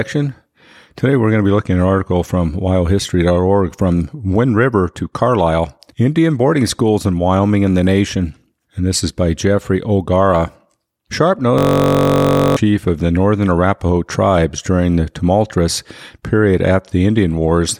section, today we're going to be looking at an article from WyoHistory.org from Wind River to Carlisle Indian boarding schools in Wyoming and the nation. And this is by Geoffrey O'Gara. Sharpnose subchief of the northern Arapaho tribes during the tumultuous period after the Indian Wars